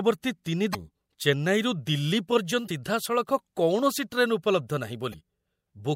ପରବର୍ତ୍ତୀ ତିନି ଚେନ୍ନାଇରୁ ଦିଲ୍ଲୀ ପର୍ଯ୍ୟନ୍ତ ସିଧାସଳଖ କୌଣସି ଟ୍ରେନ୍ ଉପଲବ୍ଧ ନାହିଁ ବୋଲି